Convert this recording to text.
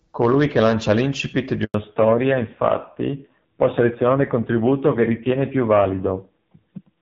Colui che lancia l'incipit di una storia, infatti, può selezionare il contributo che ritiene più valido.